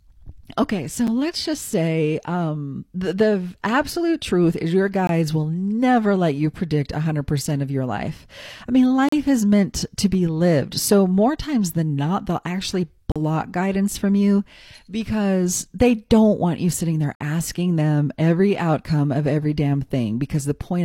Okay, so let's just say um, the, the absolute truth is your guides will never let you predict 100% of your life. I mean, life is meant to be lived. So, more times than not, they'll actually block guidance from you because they don't want you sitting there asking them every outcome of every damn thing because the point